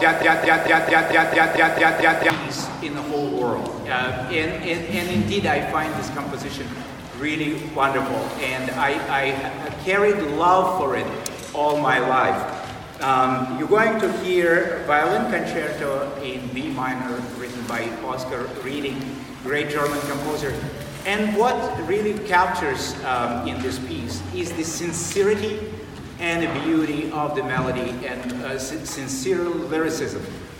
in the whole world. Uh, and, and, and indeed, I find this composition really wonderful. And I, I carried love for it all my life. Um, you're going to hear violin concerto in B minor written by Oscar Rieding, great German composer. And what really captures um, in this piece is the sincerity and the beauty of the melody and uh, sincere lyricism